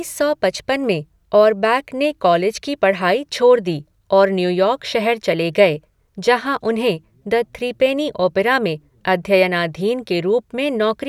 सौ पचपन में, ओरबैक ने कॉलेज की पढ़ाई छोड़ दी और न्यूयॉर्क शहर चले गए जहाँ उन्हें द थ्रीपेनी ओपेरा में अध्ययनाधीन के रूप में नौकरी